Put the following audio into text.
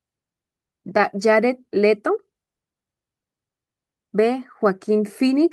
Da- Jared Leto. B. Joaquín Phoenix.